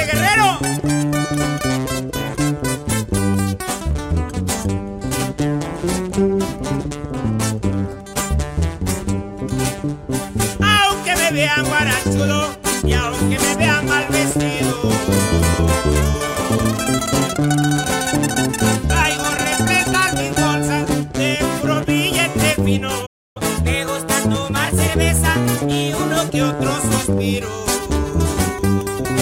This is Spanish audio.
Guerrero. Aunque me vean guaranchudo y aunque me vean mal tomar cerveza y uno que otro suspiro.